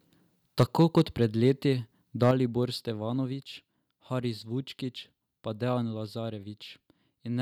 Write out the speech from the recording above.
Tako kot pred leti Dalibor Stevanović, Haris Vučkić, pa Dejan Lazarević in